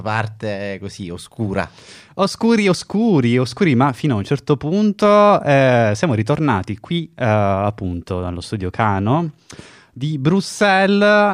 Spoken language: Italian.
controparte così oscura. Oscuri, oscuri, oscuri, ma fino a un certo punto eh, siamo ritornati qui eh, appunto dallo studio Cano di Bruxelles